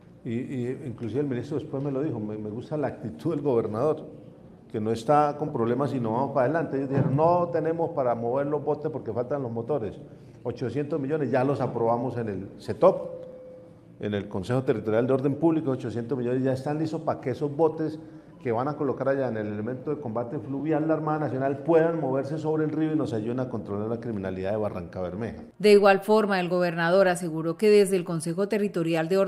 y, inclusive el ministro después me lo dijo, me, gusta la actitud del gobernador, que no está con problemas y no vamos para adelante. dijeron, no tenemos para mover los botes porque faltan los motores. 800 millones ya los aprobamos en el CETOP en el Consejo Territorial de Orden Público, 800 millones, ya están listos para que esos botes que van a colocar allá en el elemento de combate fluvial la Armada Nacional puedan moverse sobre el río y nos ayuden a controlar la criminalidad de Barranca Bermeja. De igual forma, el gobernador aseguró que desde el Consejo Territorial de